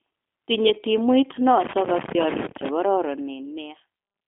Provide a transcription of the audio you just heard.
Tinye timuit noto katyarik che karoronen nea